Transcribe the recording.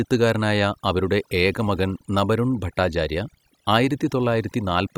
എഴുത്തുകാരനായ അവരുടെ ഏക മകൻ നബരുൺ ഭട്ടാചാര്യ ആയിരത്തി തൊള്ളായിരത്തി